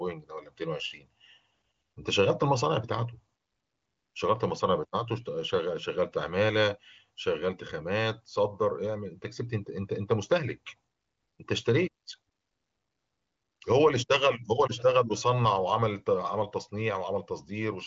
بوينج ده ولا 220 انت شغلت المصانع بتاعته شغلت المصانع بتاعته شت- شغ- شغلت عماله شغلت خامات صدر اعمل انت كسبت انت انت انت مستهلك انت اشتريت هو اللي اشتغل هو اللي اشتغل وصنع وعمل ت- عمل تصنيع وعمل تصدير